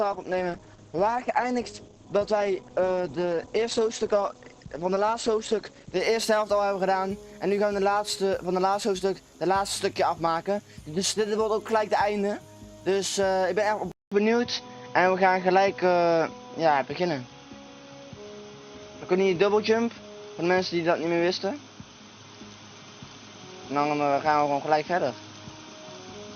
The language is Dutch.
12 opnemen. waren geëindigd dat wij eh, de eerste hoofdstuk al, van de laatste hoofdstuk de eerste helft al hebben gedaan. En nu gaan we de laatste, van de laatste hoofdstuk de laatste stukje afmaken. Dus dit wordt ook gelijk het einde. Dus eh, ik ben echt oprecht benieuwd. En we gaan gelijk eh, ja, beginnen. We kunnen hier double jump. Voor de mensen die dat niet meer wisten. En dan gaan we gewoon gelijk verder.